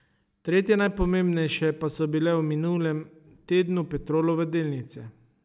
Tretje najprometnejše pa so bile v minulem tednu Petrolove delnice.